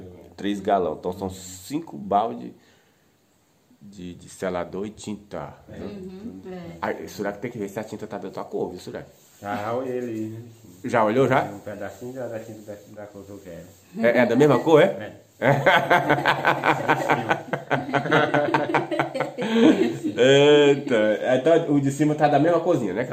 três galão. Então são cinco baldes de, de selador e tinta. É. Uhum, é. Aí, será que tem que ver se a tinta tá da tua cor, viu, Surá? Já olhei ele. Né? Já olhou já? Um pedacinho da, da tinta da, da cor que eu quero. É, é da mesma cor, é? É. Então, o de cima tá da mesma cozinha, né? Tá.